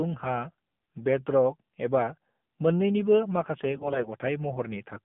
हा, बेदरक, एबा मोन्नैनिबो माखासे गलाय-गथाय महरनि